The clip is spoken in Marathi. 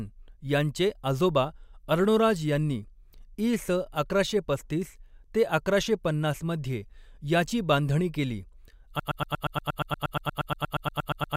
यांचे आजोबा अर्णोराज यांनी इ.स. अकराशे पस्तीस ते अकराशे पन्नास मध्ये याची बांधणी केली